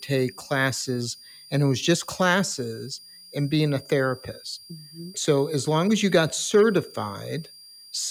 take classes, and it was just classes and being a therapist. Mm-hmm. So as long as you got certified,